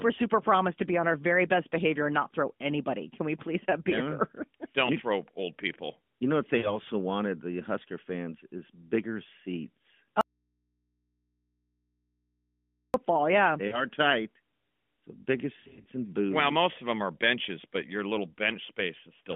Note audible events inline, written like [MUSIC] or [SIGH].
super promise to be on our very best behavior and not throw anybody? Can we please have beer? Yeah. Don't [LAUGHS] throw old people. You know what they also wanted, the Husker fans, is bigger seats. Of football. Yeah. They tight. So biggest seats and booths. Well, most of them are benches, but your little bench space is still